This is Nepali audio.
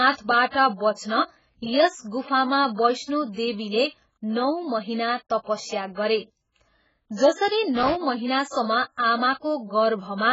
बच्न, यस गुफामा वैष्णोदेवीले नौ महिना तपस्या गरे, जसरी नौ महिनासम्म आमाको गर्भमा